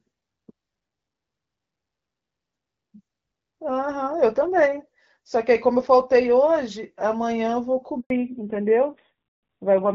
Aham, eu também. Só que aí, como eu faltei hoje, amanhã eu vou cobrir, entendeu? Vai, uma